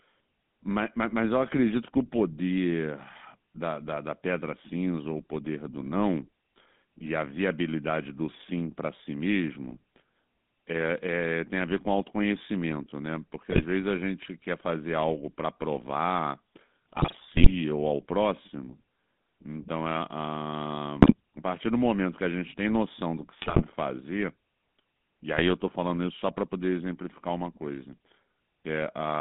mas, mas, mas eu acredito que o poder da, da, da pedra cinza, ou o poder do não, e a viabilidade do sim para si mesmo, é, é- tem a ver com autoconhecimento, né? Porque às vezes a gente quer fazer algo para provar a si ou ao próximo. Então, é, a, a partir do momento que a gente tem noção do que sabe fazer, e aí eu estou falando isso só para poder exemplificar uma coisa, que é, a,